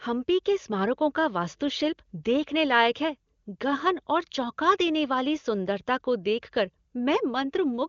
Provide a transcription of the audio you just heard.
हम्पी के स्मारकों का वास्तुशिल्प देखने लायक है। गहन और चौंका देने वाली सुंदरता को देखकर मैं मंत्रमुग्ध